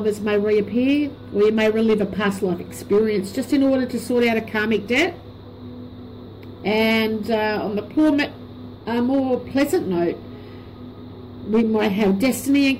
lovers may reappear, or you may relive a past life experience just in order to sort out a karmic debt. And uh, on the a uh, more pleasant note, we might have destiny